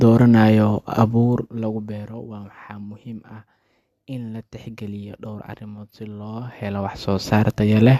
dooranayo abuur lagu beero, waxaa muhiim ah in la tixgeliyo dhowr arrimood si loo helo wax-soo-saar tayo leh